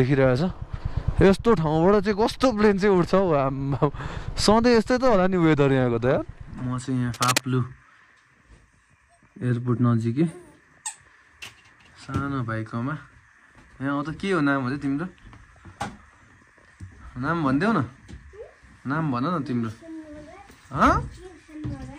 देखिरहेछ यस्तो ठाउँबाट चाहिँ कस्तो प्लेन चाहिँ उठ्छ हौ आम्मा सधैँ यस्तै त होला नि वेदर यहाँको त यार म चाहिँ यहाँ फाप्लु एयरपोर्ट नजिकै सानो भाइकोमा ए अँ त के हो नाम हो तिम्रो नाम भनिदेऊ न नाम भन न तिम्रो